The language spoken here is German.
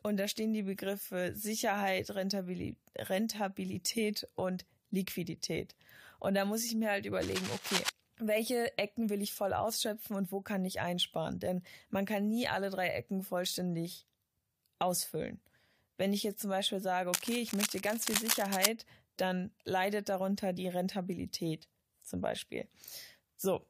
und da stehen die Begriffe Sicherheit, Rentabilität und Liquidität. Und da muss ich mir halt überlegen, okay, welche Ecken will ich voll ausschöpfen und wo kann ich einsparen? Denn man kann nie alle drei Ecken vollständig ausfüllen. Wenn ich jetzt zum Beispiel sage, okay, ich möchte ganz viel Sicherheit, dann leidet darunter die Rentabilität zum Beispiel. So,